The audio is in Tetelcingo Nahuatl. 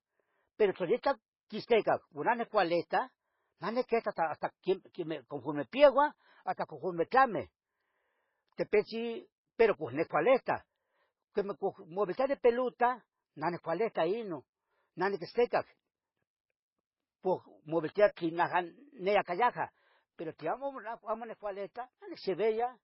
pero tla yitlah quisticac uan neh niccualitah neh niquita ta queh confiorme pieua hasta conforme tlami tepitzin pero niccualita quemah maviltia de pelota nicuilita inon naniquitzticac pohmovilita tlen aca yayaj pero tlen amo nicvilita nicseuia